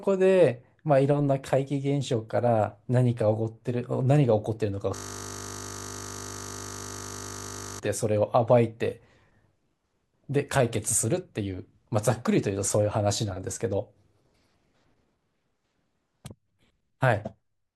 こで、まあ、いろんな怪奇現象から何か起こってる、何が起こってるのかをて、それを暴いて、で解決するっていう、まあ、ざっくりと言うとそういう話なんですけど、はい。